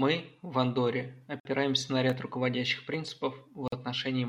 Мы, в Андорре, опираемся на ряд руководящих принципов в отношении